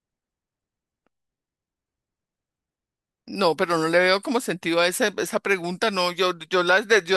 No, pero no le veo como sentido a esa, esa pregunta. No, yo, yo la, de- yo